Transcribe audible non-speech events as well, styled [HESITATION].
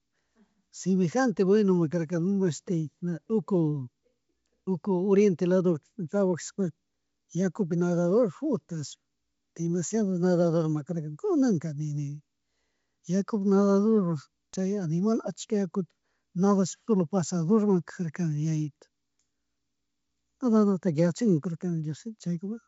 Semejante buenomi karka mashti uku, uku oriente lado trabajashpaka yakupi nadador futa, shuk demasido nadadorma karkani kunaka ni ni [HESITATION] yakupuk nadado chay animal ashka yakupi nadashpa solo pasadorma kajarkani yayitu, nadanataka yachani para que diosito chaykamala,